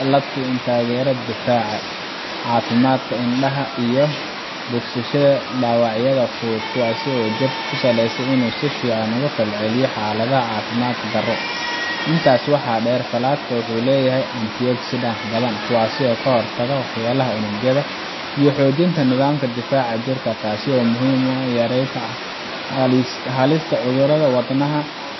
sinaaya tageera buhda, cafimadka indaha iyo bogasashada dawacyadha fog kuwaasi oo jirka kusaleyso Inu sifican ogafalceliyo xaaladhaha caafimad dare. Intaad waxaa deer salaadku wuxu leeyahy ged sidac badhan taasi oo kahortaga waxyalaha unugyadha iyo xoojinta nidhaamka jirka taasi oo muhiim uah yarenta xalista cudurada wadnaha,